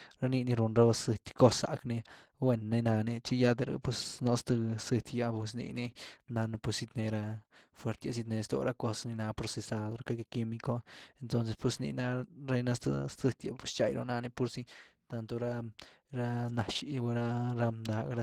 ranii ni run rabá gus lo zëty, cos zack ni, guen ni náni, tchi ya de rhë, pues npu ztë zëty gy’ah pues nii ni nanú pues zietnee rá fuertyas setneeny ztoo ra cos ni ná procesad, rá quimico, entonces pues nii ná ra ni na zth zëty, pues txay ru nanii pur zi tanto ra-ra nax’y gy gulá rá bndag’e, ra